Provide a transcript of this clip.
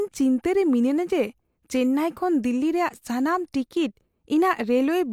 ᱪᱤᱱᱛᱟᱹ ᱨᱮ ᱢᱤᱱᱟᱹᱧᱟ ᱡᱮ ᱪᱮᱞᱞᱟᱭ ᱠᱷᱚᱱ ᱫᱤᱞᱞᱤ ᱨᱮᱭᱟᱜ ᱥᱟᱱᱟᱢ ᱴᱤᱠᱤᱴ ᱤᱧᱟᱹᱜ ᱨᱮᱞᱚᱣᱭᱮ